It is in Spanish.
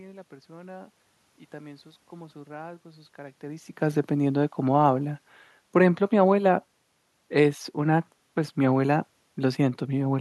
viene la persona y también sus, como sus rasgos, sus características, dependiendo de cómo habla. Por ejemplo, mi abuela es una, pues mi abuela, lo siento, mi